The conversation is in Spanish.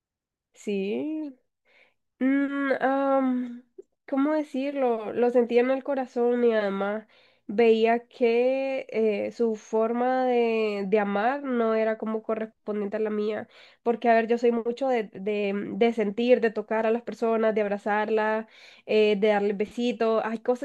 Sí. Mm, am, ¿cómo decirlo? Lo sentía en el corazón y además veía que eh, su forma de, de amar no era como correspondiente a la mía. Porque, a ver, yo soy mucho de, de, de sentir, de tocar a las personas, de abrazarlas, eh, de darles besitos. Hay cosas,